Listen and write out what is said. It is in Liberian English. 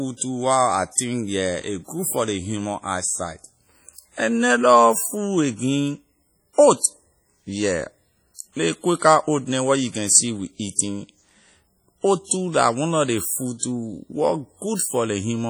too wor I think yeah a good for ley human eye sight another food again oat ley quakar oat neh where you can see we eating oat too la one nor ley food too wor good for ley human